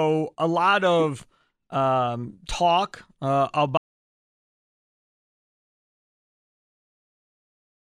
So a lot of um, talk uh, about